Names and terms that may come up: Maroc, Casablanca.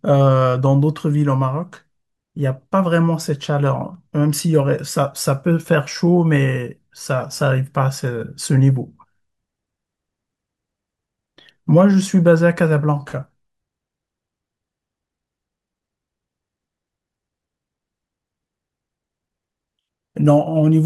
euh, dans d'autres villes au Maroc, il n'y a pas vraiment cette chaleur. Même s'il y aurait, ça, ça peut faire chaud, mais ça, ça n'arrive pas à ce, ce niveau. Moi, je suis basé à Casablanca. Non, au niveau